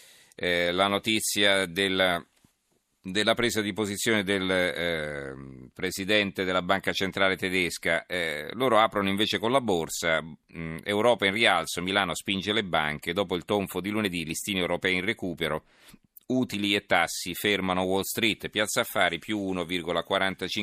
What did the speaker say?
eh, la notizia della, della, presa di posizione del eh, presidente della banca centrale tedesca. Eh, loro aprono invece con la borsa, mh, mm, Europa in rialzo, Milano spinge le banche, dopo il tonfo di lunedì listini europei in recupero, utili e tassi fermano Wall Street, Piazza Affari più 1,45%,